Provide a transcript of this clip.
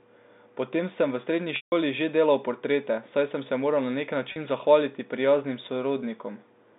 Potem sem v srednji šoli že delal portrete, saj sem se moral na neki način zahvaliti prijaznim sorodnikom.